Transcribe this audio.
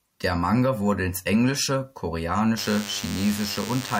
Der Manga wurde ins Englische, Koreanische, Chinesische und